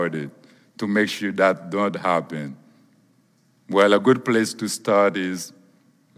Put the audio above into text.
it to make sure that don't happen? Well, a good place to start is